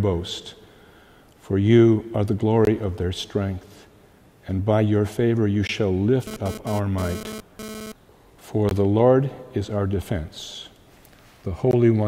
boast. For you are the glory of their strength, and by your favor you shall lift up our might. For the Lord is our defense, the Holy One